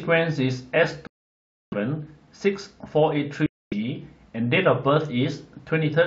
sequence is S two seven six four eight three G and date of birth is twenty third